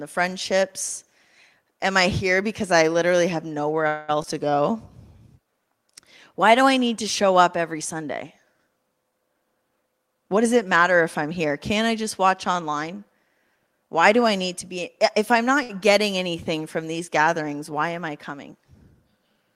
the friendships? Am I here because I literally have nowhere else to go? Why do I need to show up every Sunday? What does it matter if I'm here? Can't I just watch online? Why do I need to be, if I'm not getting anything from these gatherings, why am I coming?